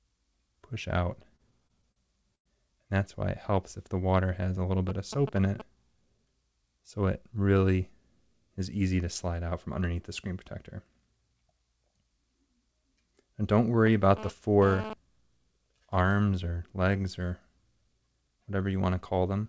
push out. And that's why it helps if the water has a little bit of soap in it. So it really is easy to slide out from underneath the screen protector. And don't worry about the four arms or legs or whatever you want to call them.